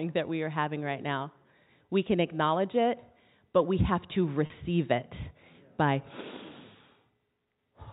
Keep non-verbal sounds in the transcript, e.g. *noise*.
that we are having right now. We can acknowledge it, but we have to receive it by, *sighs*